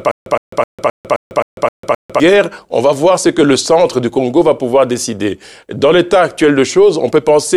guerre, on va voir ce que le centre du Congo va pouvoir décider. Dans l'état actuel de choses, on peut penser